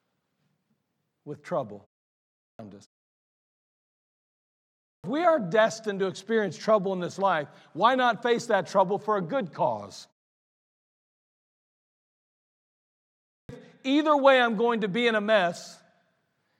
with trouble around us. if we are destined to experience trouble in this life, why not face that trouble for a good cause? if either way I'm going to be in a mess,